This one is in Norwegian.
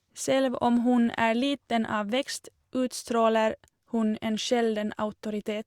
Selv om hun er liten av vekst, utstråler hun en sjelden autoritet.